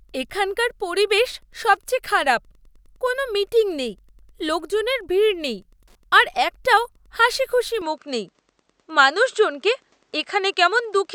এখানকার পরিবেশ সবচেয়ে খারাপ, কোন মিটিং নেই, লোকজনের ভিড় নেই আর একটাও হাসিখুশি মুখ নেই। মানুষজনকে এখানে কেমন দুঃখী